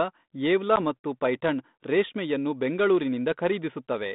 ಯೇವ್ಲಾ ಮತ್ತು ಪೈಠಣ್ ರೇಷ್ಮೆಯನ್ನು ಬೆಂಗಳೂರಿನಿಂದ ಖರೀದಿಸುತ್ತವೆ.